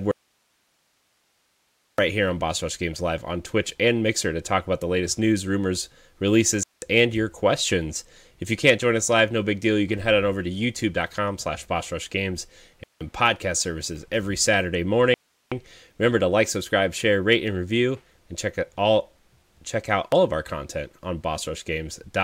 Edward right here on Boss Rush Games Live on Twitch and Mixer to talk about the latest news, rumors, releases, and your questions. If you can't join us live, no big deal. You can head on over to youtube.com slash Boss Rush Games and podcast services every Saturday morning. Remember to like, subscribe, share, rate, and review, and check out all check out all of our content on bossrushgames.com.